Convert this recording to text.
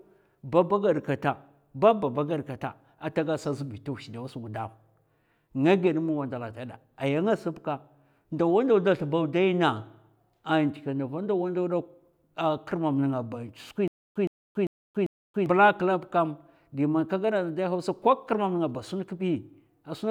babba gad kata bab'baba a gad kata ata ghad sata az bi ta wush dausa gudam nga ghèd ma wandala ata gada a ngas bka ndawandaw da slèbaw daina a ndikana va ndawandaw dok a kirmam nba a chu skwina mblab kabi kam di man ka gadan dai hausa ko kirmam nga ba a sun kbi a suna